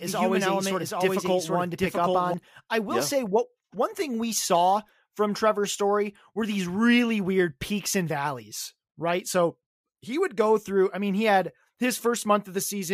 human element is always a sort of difficult one to pick up on. I will yeah. say what one thing we saw from Trevor's story were these really weird peaks and valleys, right? So he would go through, I mean, he had his first month of the season